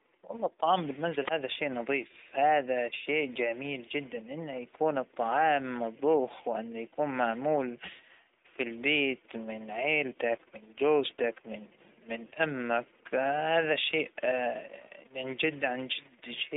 أعتقد أفضل شى إنه الإنسان يطبخ بيده، وياكل من الأكل اللى بيسويه أكل صحى ونظيف وهكذا، عكس المطاعم والخروج والفلة ، فا راح أختار إنى أتناوله أكل بالبيت مع رفقة زوجى